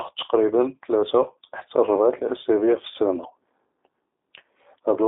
תַקרִיבַּא תְּלָאת חַתּّى רְבַעָה אֻסְבּוּעַ פִּלְסַנָה, הַדִי